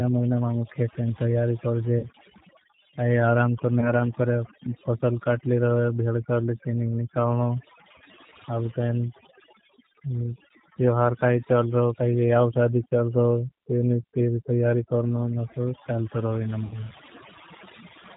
महिना। मांचन खेतन तयारी करजे आराम करने। आराम करे फॉसल काटली रहा है भील। करली तीनी निकालनो तें तियोहर काई चल। रहो काई यावसादी चल रहो तेरी तयारी। करनो न चल तो रहेना महिना।